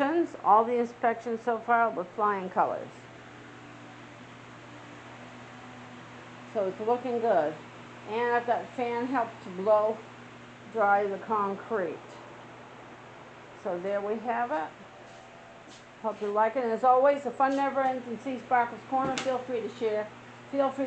All the inspections so far with flying colors. So it's looking good. And I've got fan help to blow dry the concrete. So there we have it. Hope you like it. And as always, the fun never ends in Sea Sparkle's Corner. Feel free to share. Feel free